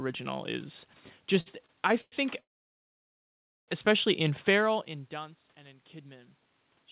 original is just I think especially in Farrell, in Dunst, and in Kidman,